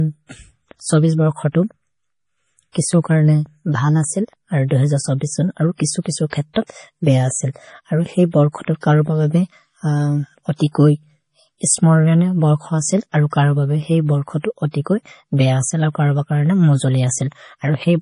सबि श्वर् खतु, किसो कर्ने भनसेल्, अरो दोहेज सबि शोन्, अरो किसो किसो खेत्त बेअसेल्। अरो हेइ बोर् खतु कर्बबे ओतिकोइ, इस्मोर्यने बोर् खासेल्, अरो कर्बबे हेइ बोर् खतु ओतिकोइ, बेअसेल कर्बकर्न मोजोलि असेल्। अरो हेइ